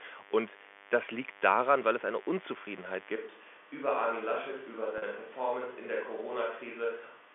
und das liegt daran, weil es eine Unzufriedenheit gibt über Armin Laschet, über seine Performance in der Corona-Krise